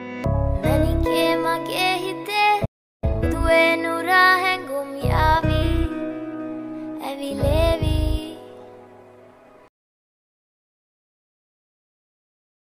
මැලිකේ මගේ හිතේ උතුවේ නුරා හැඟුම් යාවී ඇවිලේ